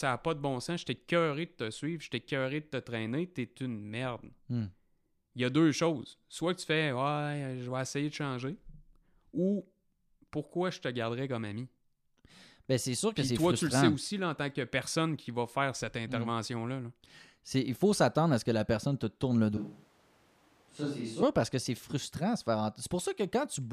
ça a pas de bon sens. J'étais curé de te suivre, j'étais cœuré de te traîner, t'es une merde. Hmm. Il y a deux choses. Soit tu fais, ouais, je vais essayer de changer, ou pourquoi je te garderais comme ami? Ben, c'est sûr que c'est frustrant. toi, tu le sais aussi en tant que personne qui va faire cette mm. intervention-là. Il faut s'attendre à ce que la personne te tourne le dos. Ça, c'est sûr, parce que c'est frustrant C'est pour ça que quand tu